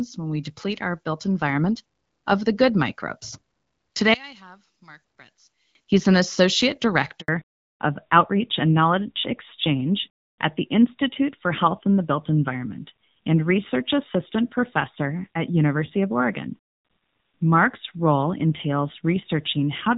when we deplete our built environment of the good microbes. Today I have Mark Fretz. He's an associate director of outreach and knowledge exchange at the Institute for Health in the Built Environment and research assistant professor at University of Oregon. Mark's role entails researching how